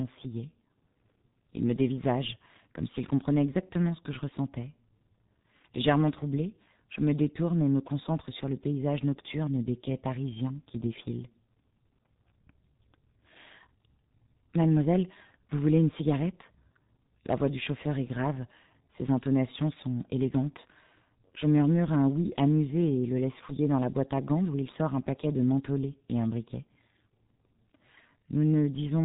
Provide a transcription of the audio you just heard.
ciller. Il me dévisage, comme s'il comprenait exactement ce que je ressentais. Légèrement troublé, je me détourne et me concentre sur le paysage nocturne des quais parisiens qui défilent. Mademoiselle, vous voulez une cigarette la voix du chauffeur est grave, ses intonations sont élégantes. Je murmure un oui amusé et le laisse fouiller dans la boîte à gants où il sort un paquet de mentholé et un briquet. Nous ne disons